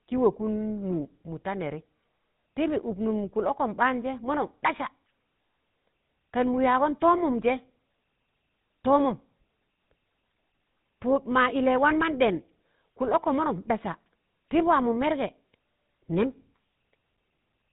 kị wọkụn mụụ mụ ta nẹrị tịbị ụk nụm kụl- ọkọm ɓaanjẹ mọnọṇ ɗasa kan mụ yaagọn tọọmụmjẹ tọọmụm pa ma yịlẹị wan man ɗẹn kụl- ọkọ mọnọn ɗasa tịb waamọ mẹrgẹ nẹm